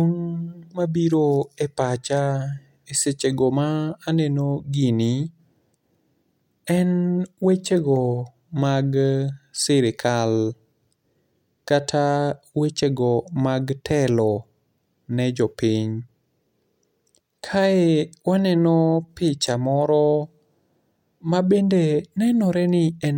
maduong' mabiro e pacha e sechego ma aneno gini, en wechego mag sirkal. Kata wechego mag telo ne jopiny. Kae waneno picha moro ma bende nenore ni en